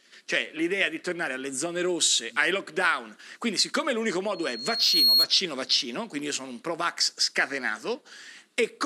Cioè l'idea di tornare alle zone rosse, ai lockdown. Quindi siccome l'unico modo è vaccino, vaccino, vaccino, quindi io sono un pro-vax scatenato, e